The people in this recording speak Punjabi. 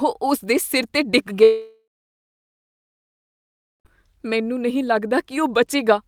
ਉਸ ਦੇ ਸਿਰ 'ਤੇ ਡਿੱਗ ਗਿਆ ਮੈਨੂੰ ਨਹੀਂ ਲੱਗਦਾ ਕੀ ਉਹ ਬਚੇਗਾ।